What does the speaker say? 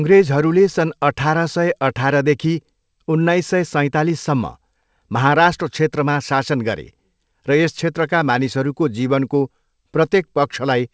अङ्ग्रेजहरूले सन् अठाह्र सय अठाह्रदेखि उन्नाइस सय सैतालिससम्म महाराष्ट्र क्षेत्रमा शासन गरे र यस क्षेत्रका मानिसहरूको जीवनको प्रत्येक पक्षलाई